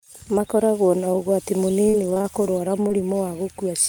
Makoragwo na ũgwati mũnini wa kũrũara mũrimũ wa gũkua